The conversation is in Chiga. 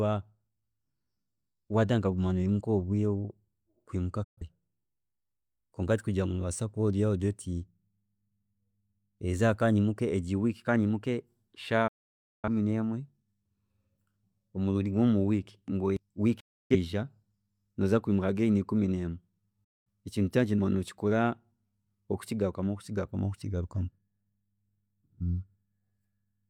oba watandika kuguma noyimuka kare kwonka tokubaasa kugira nti eriizooba kanyimuke shaaha ikumi nemwe ngu wiiki erikwiija ninza kuguma ninyimuka kare, ekintu nooba oyine kuguma nokikora orikukigarukamu orikukigarukamu kandi orikukigarukamu.